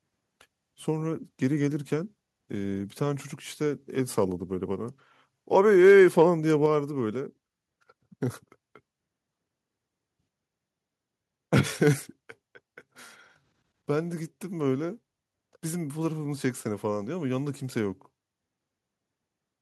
Sonra geri gelirken e, bir tane çocuk işte el salladı böyle bana. Abi ey!" falan diye bağırdı böyle. Ben de gittim böyle. Bizim bir fotoğrafımızı çeksene falan diyor ama yanında kimse yok.